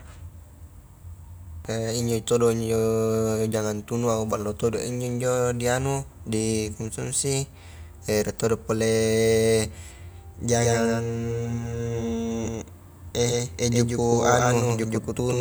injo todo injo jagan tunua ballo todo injo-injo di anu di konsumsi, rie todo pole jangang juku anu juku tunu